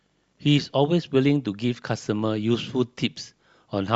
he is always willing to give customer useful tips on how